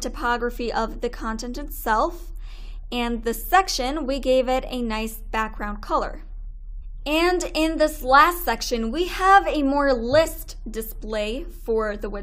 typography of the content itself. And the section, we gave it a nice background color. And in this last section, we have a more list display for the